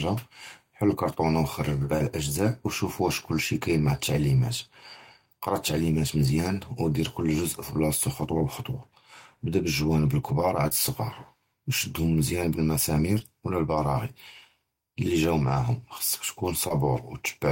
חַל לְקַרְטוֹנָה, וּכְרוֹג אַגַּע אֻלְחַ'צְ'א, וְשֻּوف וֵש כְּלַש מַע מַעְלֻוּמָאת, קְרָא אִיְרְשָּ׊ת מְזִיַּאן, וְדִּיר כְּל קְטַע בְּבְלַאסְתוּ חְכוּרָה בְּחֻטְוָּה, בְּדַּא בְּגֻ'וָנַאת לְכְּבָּר עָד סְגַאר, וְשַדְּהוּם מְזִיַּאן בַּמְסַמִיר אוֹ לַבְּרָאגִ'י, לְגַ'אוּ עִמְהוּם, חְסְכְּך תְּהְכוּן וְתַבַּע